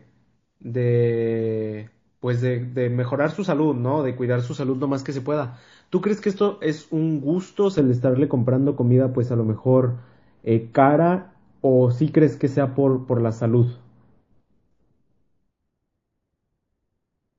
de pues de, de mejorar su salud, ¿no? De cuidar su salud lo más que se pueda. ¿Tú crees que esto es un gusto, o sea, el estarle comprando comida pues a lo mejor eh, cara o sí crees que sea por, por la salud?